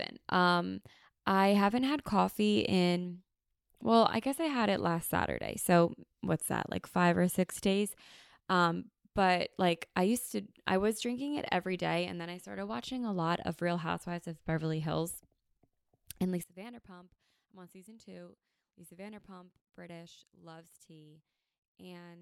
been. Um, I haven't had coffee in, well, I guess I had it last Saturday. So what's that, like five or six days? Um, but like I used to, I was drinking it every day. And then I started watching a lot of Real Housewives of Beverly Hills and Lisa Vanderpump. I'm on season two. Lisa Vanderpump, British, loves tea. And